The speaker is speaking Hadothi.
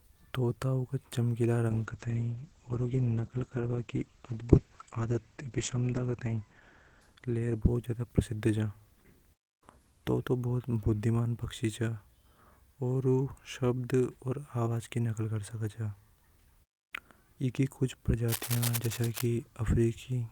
तोता ऊके ﻿चमकीला रंग तय ओर ऊके है नकल करवा की अद्भुत आदत विषमता का वजह से प्रसिद्ध छ। तोतो बहुत बुद्धिमान पक्षी च। और वह शब्द और आवाज की नकल कर च। इनकी कुछ प्रजातियां जैसा कि अफ्रीकी